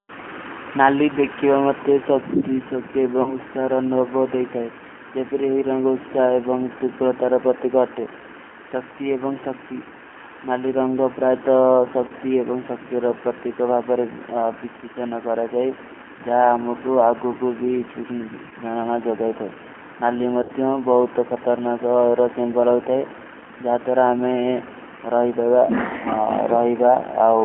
ନାଲୀ ଦେଖିଵା ମତ୍ତେ ସକ୍ତୀ, ସକ୍ତୀ ଏବଂଗ ଉସ୍ତା ରଣଵାଭୋ ଦେତା ହୈ। ଜବରିଯେ ଯହୀ ରଂଗ ଉସ୍ତା ଏବଂଗ ତୁକ୍ପୁଲତାର ପରତୀ ଗଟେ। ସକ୍ତୀ ଏବଂଗ ସକ୍ତୀ, ନାଲୀ ରଂଗ ପ୍ରାଯଦ ସକ୍ତୀ ଏବଂଗ ସକ୍ତୀ ରଫପତୀ କୋ ଭାପର ବିଚ୍ଚିଚନ କରେତା ହୈ। ଜବରିଯେ ଯହୀ ରଂଗ ଉସ୍ତା ରଂଗ ଉସ୍ତା ରଫପତୀ କୋ ଭାପର